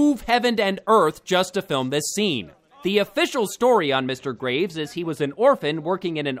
heaven and earth just to film this scene. The official story on Mr. Graves is he was an orphan working in an